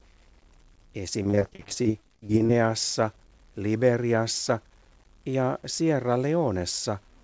Esimerkiksi Gineassa, Liberiassa ja Sierra Leonessa